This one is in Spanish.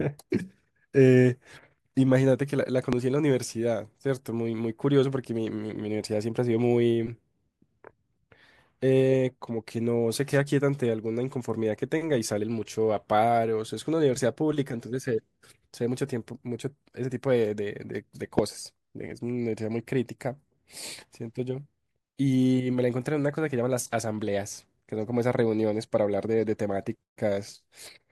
Eh, imagínate que la, la conocí en la universidad, ¿cierto? Muy, muy curioso porque mi, mi- mi universidad siempre ha sido muy, eh, como que no se queda quieta ante alguna inconformidad que tenga y salen mucho a paros. Es una universidad pública, entonces se, se ve mucho tiempo, mucho ese tipo de, de- de- de cosas. Es una universidad muy crítica siento yo. Y me la encontré en una cosa que llaman las asambleas, que son como esas reuniones para hablar de, de temáticas